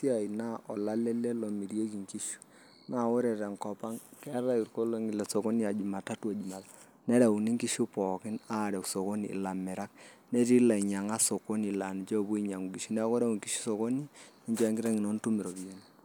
siai naa olale ele lomirieki inkishu. Naa ore tenkop ang' keatai inkolong'i esokoni a Jumatatu o Jumapili, nereuni inkishu pookin areu sokoni ilamirak, netii lainyang'ak sokoni laa ninche owuo ainyang' inkishu, neaku ireu inkishu sokoni ninchooyo enkiteng ino nitum iropiani.